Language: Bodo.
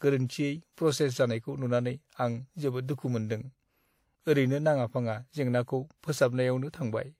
गोरोन्थियै प्रसेस जानायखौ नुनानै आं जोबोद दुखु मोन्दों, ओरैनो नाङा-फाङा जेंनाखौ फोसाबनायावनो थांबाय।